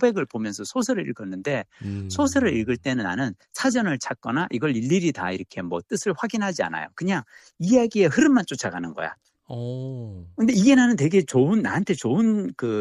보면서 소설을 읽었는데 음. 소설을 읽을 때는 나는 사전을 찾거나 이걸 일일이 다 이렇게 뭐 뜻을 확인하지 않아요. 그냥 이야기의 흐름만 쫓아가는 거야. 어. 근데 이게 나는 되게 좋은 나한테 좋은